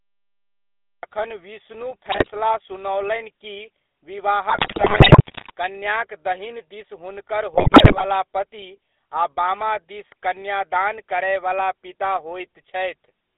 तखन विष्णु फैसला सुनओलनि कि विवाहक समय, कन्याक दहिन दिस हुनकर होबयवला पति आ बामा दिस कन्यादान करयवला पिता होइत छथि।